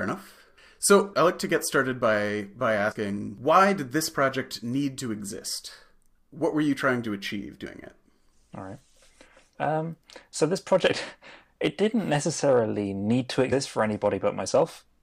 enough. So I like to get started by by asking why did this project need to exist? what were you trying to achieve doing it? All right. Um, so this project, it didn't necessarily need to exist for anybody but myself.